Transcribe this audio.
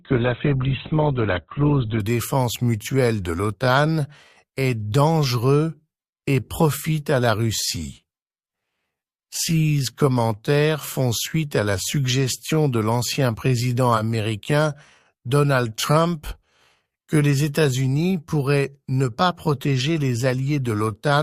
que l'affaiblissement de la clause de défense mutuelle de l'OTAN est dangereux et profite à la Russie. Six commentaires font suite à la suggestion de l'ancien président américain Donald Trump que les États-Unis pourraient ne pas protéger les alliés de l'OTAN